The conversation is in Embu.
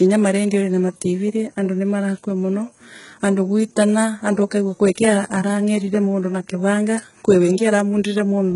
Nginya marediori na mativiri, andu nimarakua muno, andu gwitana, andu ukegua kwike arangerire mundu na kivanga, gwike aramundire mundu